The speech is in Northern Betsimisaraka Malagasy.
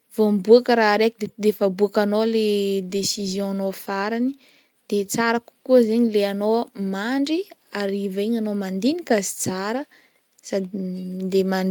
vao miboaka raha araiky de to de efa aboakanao le décision anao farany de tsara kokoa zegny le anao mandry hariva igny ianao mandinika azy tsara sady de mandraigna